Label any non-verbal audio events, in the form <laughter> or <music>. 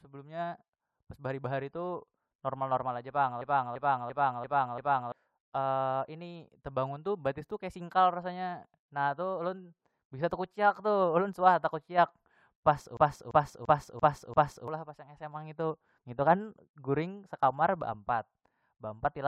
sebelumnya pas bahari- bahari tu normal- normal aja pang <hesitation> ini tebangun tu batis tu kaya singkal rasanya na tu ulun bisa tekuciak tu ulun suah tekuciak pas sekulah pas yang sma ngitu, ngitu kan guring sakamar ba ampat- ba ampat